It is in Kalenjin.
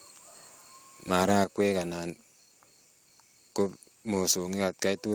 marakwek anan ko mosong'ik atkai tukul